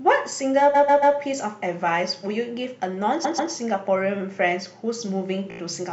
what single piece of advice would you give a non Singaporean friend who's moving to